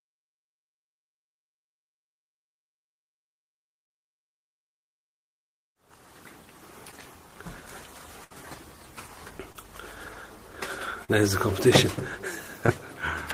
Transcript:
There's the competition.